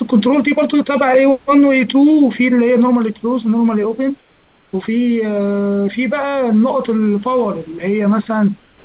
الكنترول دي برضو تبع A1 و A2 وفي اللي هي نورمالي كلوز ونورمالي اوبن وفي آه، في بقى نقط الباور اللي هي مثلا